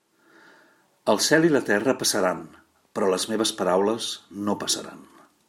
El cel i la terra passaran, però les meves paraules no passaran.